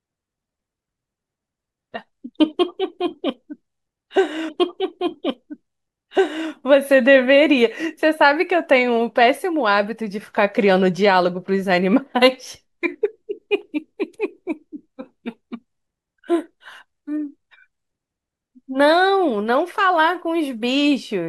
Você deveria. Você sabe que eu tenho um péssimo hábito de ficar criando diálogo para os animais. Não, não falar com os bichos.